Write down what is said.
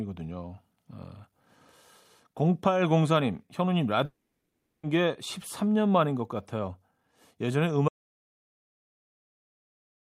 편이거든요. 어, 0804님, 현우님, 라디오 게 13년 만인 것 같아요. 예전에 음악